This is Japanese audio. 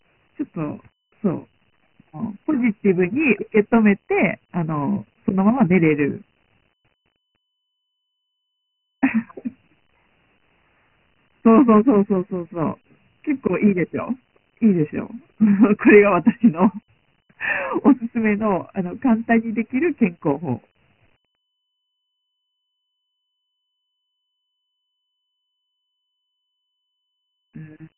ちょっと、そう。のポジティブに受け止めて、あの、そのまま寝れる。そうそうそうそうそうそう。結構いいでしょいいでしょ これが私の おすすめの、あの、簡単にできる健康法。うん、